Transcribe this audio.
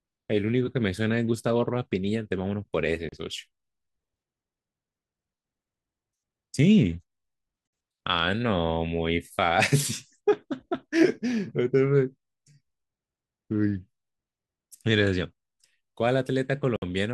El único que me suena es Gustavo Rojas Pinilla, entonces vámonos por ese, socio. Sí. Ah, no, muy fácil. What the fuck? Uy. Mira, socio. ¿Cuál atleta colombiano